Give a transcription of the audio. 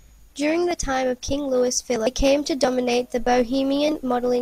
During the time of King Louis-Philippe came to dominate the bohemian modelling